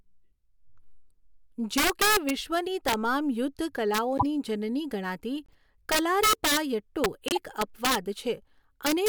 જોકે 'વિશ્વની તમામ યુદ્ધ કલાઓની જનની' ગણાતી કલારીપાયટ્ટુ એક અપવાદ છે અને